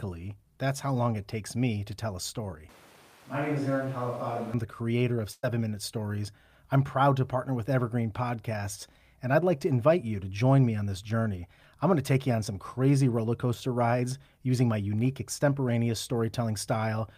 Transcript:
luckily, that's how long it takes me to tell a story. My name is Aaron Califato, and I'm the creator of Seven Minute Stories. I'm proud to partner with Evergreen Podcasts, and I'd like to invite you to join me on this journey. I'm going to take you on some crazy roller coaster rides using my unique extemporaneous storytelling style,